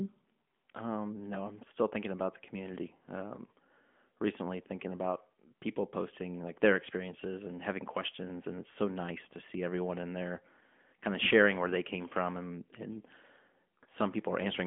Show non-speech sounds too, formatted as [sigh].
Um, no, I'm still thinking about the community. Um, recently thinking about people posting like their experiences and having questions, and it's so nice to see everyone in there, kind of [laughs] sharing where they came from, and and some people are answering